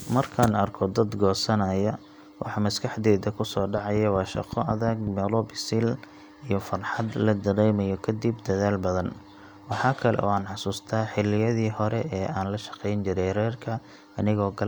Markaan arko dad goosanaya, waxa maskaxdayda kusoo dhacaya waa shaqo adag, midho bisil, iyo farxad la dareemayo kadib dadaal badan. Waxa kale oo aan xasuustaa xilliyadii hore ee aan la shaqeyn jiray reerka, anigoo